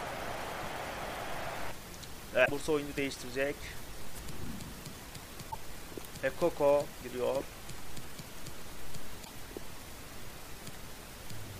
Evet Bursa oyunu değiştirecek. Ekoko giriyor.